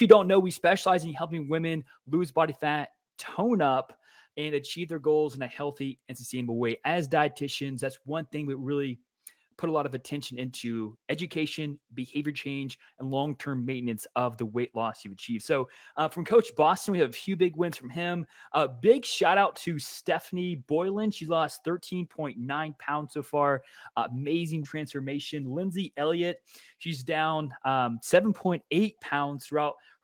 you don't know, we specialize in helping women lose body fat, tone up, and achieve their goals in a healthy and sustainable way. As dietitians, that's one thing that really put a lot of attention into education, behavior change, and long term maintenance of the weight loss you've achieved. So, uh, from Coach Boston, we have a few big wins from him. A uh, big shout out to Stephanie Boylan. She lost 13.9 pounds so far. Uh, amazing transformation. Lindsay Elliott, she's down um, 7.8 pounds throughout